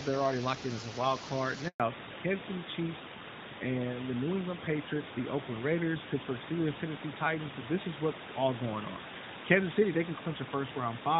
they're already locked in as a wild card. Now, the Kansas City Chiefs and the New England Patriots, the Oakland Raiders, Pittsburgh Steelers, Tennessee Titans, this is what's all going on. Kansas City, they can clinch a first round